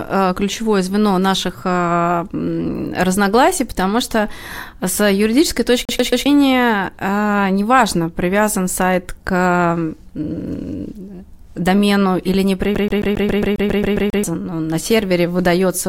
э, ключевое звено наших э, разногласий, потому что с юридической точки зрения э, неважно, привязан сайт к домену или не привязан, он на сервере выдается